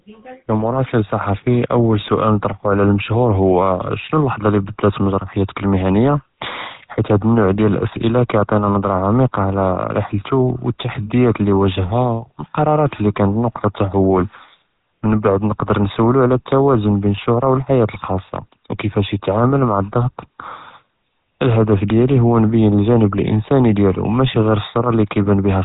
כְּמֻראסִל צַחַפִי אַוַּל כּנִטרח עלא אלמשְהוּר הוא شنֻו לַחְצַה לִבְּדְּלַת מַגְ׳רַא חְיַאתְכּ לִמִהְנִיָּה, בחִית האד סוּאַל יַעְטִי נַצְרַה עַמִיקַה עלא רִחְלתו ותַחַדִיַאת לִוַאגְ'הַא, ולִקַּרַאראת לִכַּאנֶת נֻקְטַה תַחַוּל, מִנְבּעְד נְקְדֶר נְשוּפוּ עלא תַוַאזֶן בּין שֻהְרַה וּלְחְיַאה לִחַ'אסַה וכִּיפַאש יִתְעַאמֶל מַע דַּעְט, לִהְדַף דִיַאלִי הוא נְבִּיַן לגַ'אנֶבּ אלִאנְסַאנִי דִיַאלו, משי כַּצְּרַה לִי יִבַּאן פִיהַא